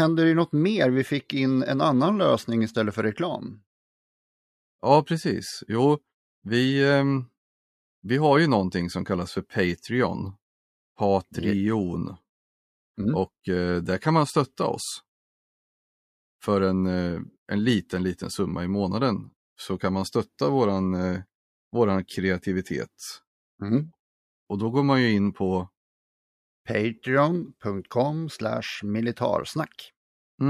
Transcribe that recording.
händer det något mer, vi fick in en annan lösning istället för reklam. Ja, precis. Jo, vi, eh, vi har ju någonting som kallas för Patreon. Patreon. Mm. Och eh, där kan man stötta oss. För en, eh, en liten, liten summa i månaden så kan man stötta våran, eh, våran kreativitet. Mm. Och då går man ju in på Patreon.com slash militarsnack.